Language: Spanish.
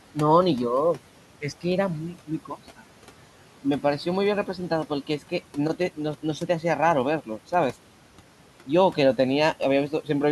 No, ni yo. Es que era muy, muy cosa. Me pareció muy bien representado porque es que no te, no, no se te hacía raro verlo, ¿sabes? Yo que lo tenía, había visto, siempre he